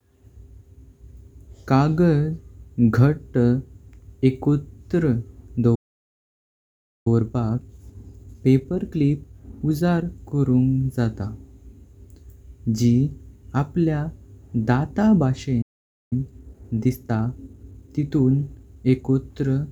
कागज़ घट एकत्तर दवोरपाक पेपरक्लिप उजड करूं जता। जी आपल्या डेटा भाषें दिसता तितून एकोत्रा